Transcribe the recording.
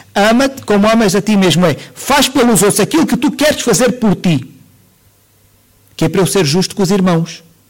ama-te como amas a ti mesmo, é faz pelos outros aquilo que tu queres fazer por ti, que é para eu ser justo com os irmãos.